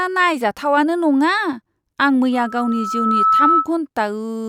नायजाथावानो नङा! आं मैया गावनि जिउनि थाम घन्टा